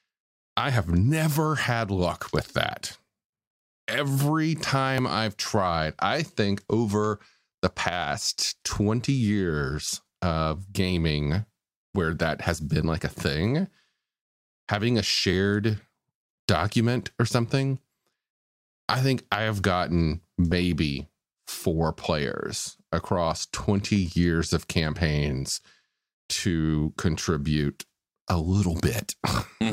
I have never had luck with that. Every time I've tried, I think over the past 20 years of gaming where that has been like a thing, having a shared document or something, I think I have gotten maybe four players across 20 years of campaigns to contribute a little bit. Mm-hmm.